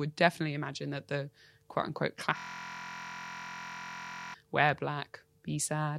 would definitely imagine that the quote unquote classic wear black be sad.